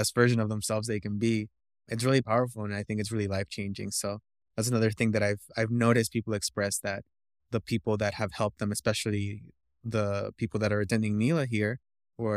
best version of themselves they can be, it's really powerful and I think it's really life changing. So that's another thing that I've I've noticed people express that the people that have helped them, especially the people that are attending NILA here or